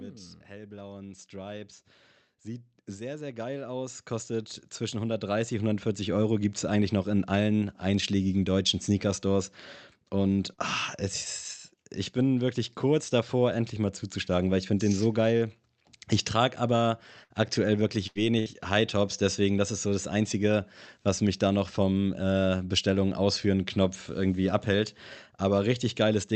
mit hellblauen Stripes. Sieht sehr, sehr geil aus, kostet zwischen 130 und 140 Euro, gibt es eigentlich noch in allen einschlägigen deutschen Sneaker-Stores. Und ach, es, ich bin wirklich kurz davor, endlich mal zuzuschlagen, weil ich finde den so geil. Ich trage aber aktuell wirklich wenig High-Tops, deswegen das ist so das Einzige, was mich da noch vom äh, Bestellung ausführen Knopf irgendwie abhält. Aber richtig geiles Ding,